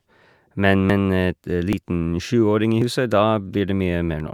men Men et liten sjuåring i huset, da blir det mye mer